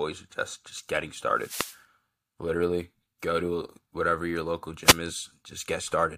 always suggest just getting started. Literally, go to whatever your local gym is, just get started.